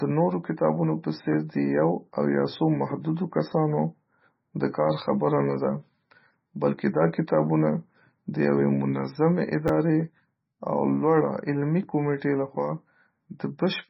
د نور کتابونو په څیر د یو او یا څو محدودو کسانو د کار خبره ده بلکې دا کتابونه د یوې منظمې اداري او لوړ علمي کمیټي لخوا د بشپړ